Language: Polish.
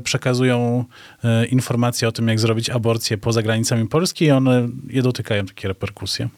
przekazują e, informacje o tym, jak zrobić aborcję poza granicami Polski i one je dotykają takie reperkusje.